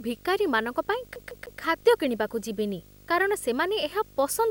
ଭିକାରିମାନଙ୍କ ପାଇଁ ଖାଦ୍ୟ କିଣିବାକୁ ଯିବିନି, କାରଣ ସେମାନେ ଏହା ପସନ୍ଦ